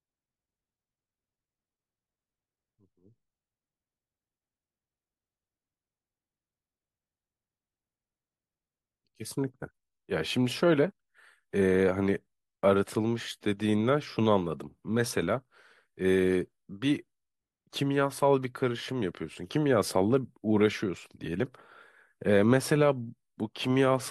Kesinlikle. Ya şimdi şöyle e, hani aratılmış dediğinden şunu anladım. Mesela e, bir kimyasal bir karışım yapıyorsun. Kimyasalla uğraşıyorsun diyelim. Ee, mesela bu kimyasalı